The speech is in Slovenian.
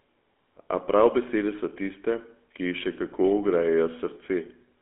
A prav besede so tiste, ki ji še kako ogrejejo srce.